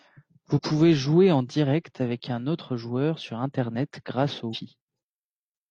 Vous pouvez jouer en direct avec un autre joueur sur internet grâce au Wi-Fi.